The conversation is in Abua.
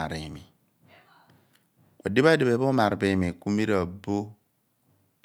imi ku adio pho adiphe pho umar bo iimi ku mi ra boh.